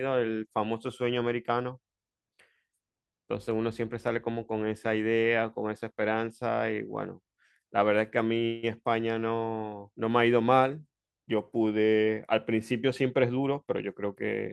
el famoso sueño americano. Entonces uno siempre sale como con esa idea, con esa esperanza y bueno, la verdad es que a mí España no, no me ha ido mal. Yo pude, al principio siempre es duro, pero yo creo que,